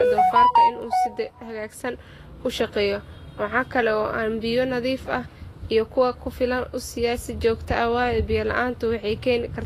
dofarka si hagagsan ushaqeyo, waxa kale oo biya nadhif ahh iyo kuwa kufilan usiya si jogta ahh wayo biya laanta waxey keni karta